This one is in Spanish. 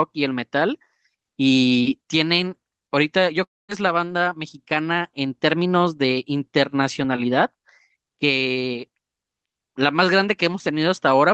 y el metal y tienen, ahorita yo es la banda mexicana en términos de internacionalidad, que la más grande que hemos tenido hasta ahora